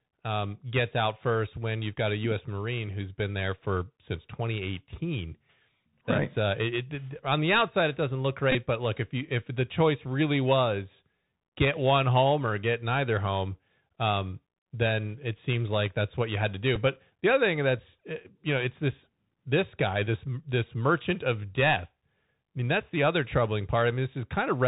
um, gets out first. When you've got a U.S. Marine who's been there for since 2018. That's right. uh, it, it, on the outside, it doesn't look great. But look, if you if the choice really was get one home or get neither home, um, then it seems like that's what you had to do. But the other thing that's eh, you know it's this this guy this this merchant of death mean, that's the other troubling part. I mean, this is kind of